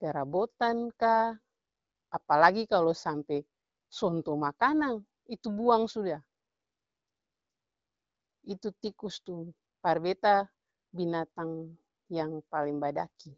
diperabotan ka, apalagi sampe sonto makanang itu buang suda. Itu tikus tuh par beta binatang paleng badaki.